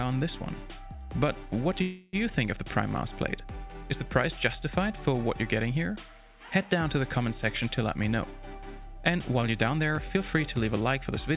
on this one. But what do you think of the Prime mouse plate? Is the price justified for what you're getting here? Head down to the comment section to let me know. And while you're down there, feel free to leave a like for this